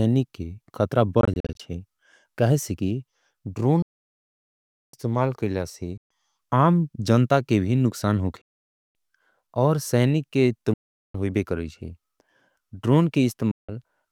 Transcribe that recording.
सैनिक के ख़त्रा बढ़ जाया है। कहेंसे कि ड्रोन इस्तमाल के लिए से आम जन्ता के भी नुक्सान हो और सैनिक के तो हो भी गया है। ड्रोन के इस्तमाल